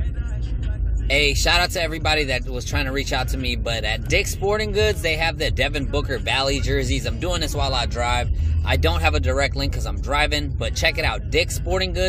Hey, shout out to everybody that was trying to reach out to me. But at Dick's Sporting Goods, they have the Devin Booker Valley jerseys. I'm doing this while I drive. I don't have a direct link because I'm driving, but check it out. Dick's Sporting